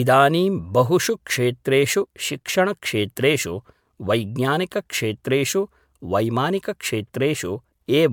इदानीं बहुषु क्षेत्रेषु शिक्षणक्षेत्रेषु वैज्ञानिकक्षेत्रेषु वैमानिकक्षेत्रेषु